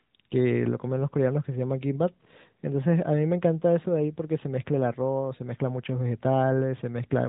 que lo comen los coreanos que se llama kimbap. Entonces, a mí me encanta eso de ahí porque se mezcla el arroz, se mezclan muchos vegetales, se mezcla